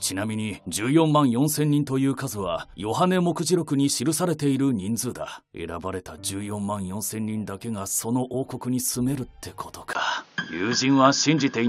ちなみに14万4000人という数はヨハネ目次録に記されている人数だ選ばれた14万4000人だけがその王国に住めるってことか友人は信じてい